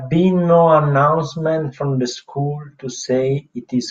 been no announcements from the school to say it is